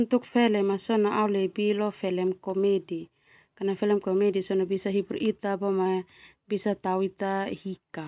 untuk film sona au lebih leo film komedi karna film komedi sona bisa hibur ita tao ita hika.